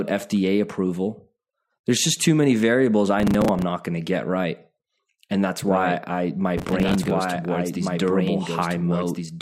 FDA approval. There's just too many variables I know I'm not going to get right. And that's why I my brain goes towards these durable high moat